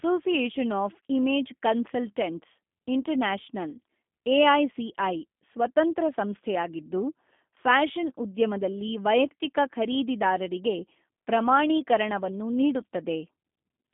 Association of image consultants international (AICI) ಸ್ವತಂತ್ರ ಸಂಸ್ಥೆಯಾಗಿದ್ದು, fashion ಉದ್ಯಮದಲ್ಲಿ ವೈಯಕ್ತಿಕ ಖರೀದಿದಾರರಿಗೆ ಪ್ರಮಾಣೀಕರಣವನ್ನು ನೀಡುತ್ತದೆ.